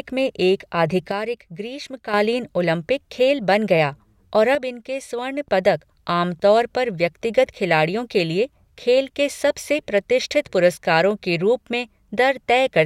में एक आधिकारिक ग्रीष्मकालीन ओलंपिक खेल बन गया और अब इनके स्वर्ण पदक आम तौर पर व्यक्तिगत खिलाड़ियों के लिए खेल के सबसे प्रतिष्ठित पुरस्कारों के रूप में दर तय